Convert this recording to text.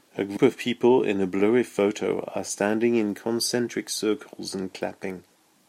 A group of people in a blurry photo are standing in concentric circles and clapping.